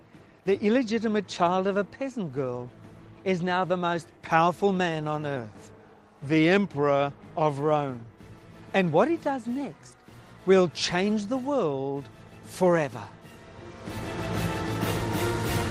the illegitimate child of a peasant girl, is now the most powerful man on earth, the Emperor of Rome. And what he does next will change the world forever.